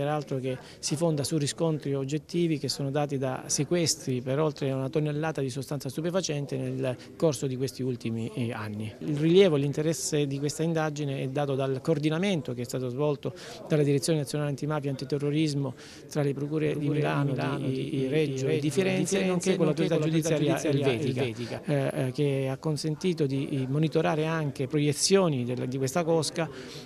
peraltro che si fonda su riscontri oggettivi che sono dati da sequestri per oltre una tonnellata di sostanza stupefacente nel corso di questi ultimi eh, anni. Il rilievo e l'interesse di questa indagine è dato dal coordinamento che è stato svolto dalla Direzione Nazionale Antimafia e Antiterrorismo tra le procure di Milano, di Reggio e di Firenze, nonché con l'autorità giudiziaria elvetica eh, eh, che ha consentito di eh, monitorare anche proiezioni del, di questa cosca